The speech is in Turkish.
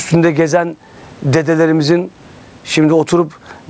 üstünde gezen dedelerimizin şimdi oturup